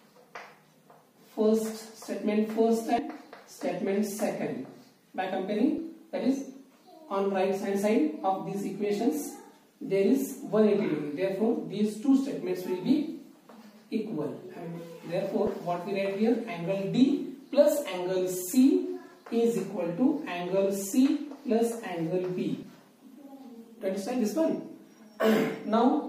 first statement first and statement second, by comparing that is on right hand side of these equations there is 180 degree therefore these two statements will be equal and therefore what we write here angle D plus angle C is equal to angle C plus angle B to understand this one now